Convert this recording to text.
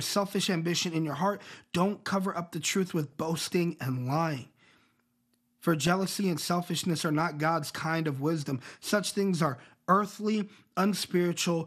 is selfish ambition in your heart, don't cover up the truth with boasting and lying. For jealousy and selfishness are not God's kind of wisdom. Such things are earthly, unspiritual,